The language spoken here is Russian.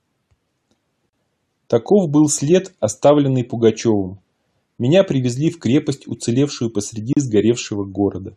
Таков был след, оставленный Пугачевым! Меня привезли в крепость, уцелевшую посереди сгоревшего города.